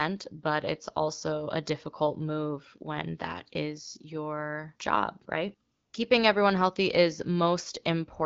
but it's also a difficult move when that is your job, right? keeping everyone healthy is most important,